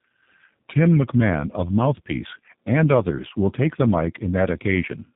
Tim McMahon of Mouthpiece and others will take the mic in that occasion.